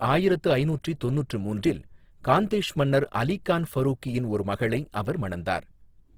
ஆயிரத்து ஐநூற்றி தொண்ணூற்று மூன்றில், காந்தேஷ் மன்னர் அலி கான் ஃபரூகியின் ஒரு மகளை அவர் மணந்தார்.